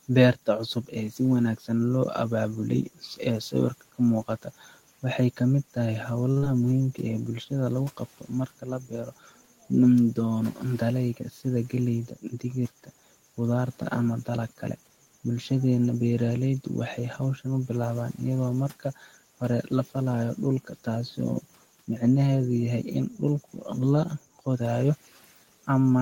Beerta cusub ee si wanaagsan loo abaabulay ee sawirka ka muuqata waxay ka mid tahay hawlaha muhiimka ah ee bulshada lagu qabto marka la beeri doono dalagyada sida galleyda, digirta, khudaarta ama dalag kale. Bulshadeenna, beeraleydu waxay hawsha u bilaabaan iyadoo marka hore la falayo dhulka – taas oo micnaheedu yahay in dhulkii la qodayo ama